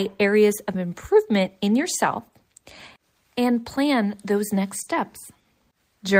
areas of improvement in yourself and plan those next steps?